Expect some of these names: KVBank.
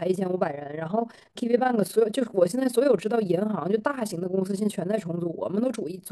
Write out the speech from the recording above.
一千五百人，然后 KVBank 所有就是我现在所有知道银行就大型的公司现在全在重组，我们都组一组